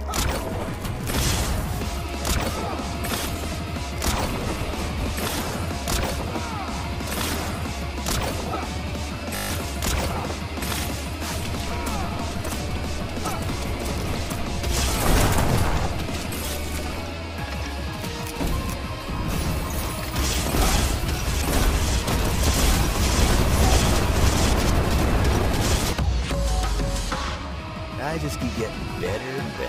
I just keep getting better and